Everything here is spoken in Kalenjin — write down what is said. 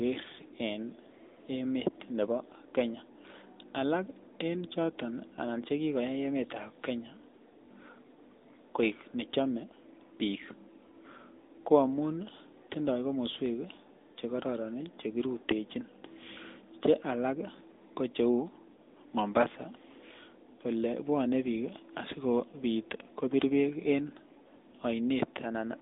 eng emet nebo Kenya alak eng choton anan chekiko koyai emet ap Kenya koek nechomei biik ko amun tindoi komoswek chekororon chekirutchin che alak ko cheu Mombasa olepwone biik asikobit kobir beek en oinet anan